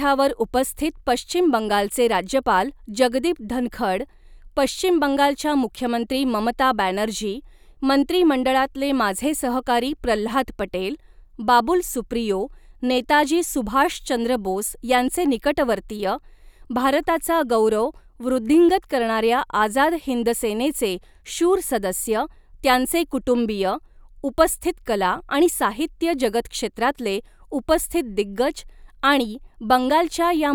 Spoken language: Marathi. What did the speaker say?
उपस्थित पश्चिम बंगालचे राज्यपाल जगदीप धनखड़, पश्चिम बंगालच्या मुख्यमंत्री ममता बॅनर्जी, मंत्रीमंडळातले माझे सहकारी प्रल्हाद पटेल, बाबुल सुप्रियो, नेताजी सुभाष चंद्र बोस यांचे निकटवर्तीय, भारताचा गौरव वृद्धिंगत करणाऱ्या आझाद हिंद सेनेचे शूर सदस्य, त्यांचे कुटुंबीय, उपस्थित कला आणि साहित्य जगत क्षेत्रातले उपस्थित दिग्गज आणि बंगालच्या या